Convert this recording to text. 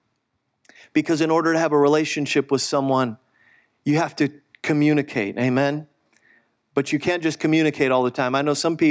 Because in order to have a relationship with someone, you have to communicate. Amen but you can't just communicate all the time. I know some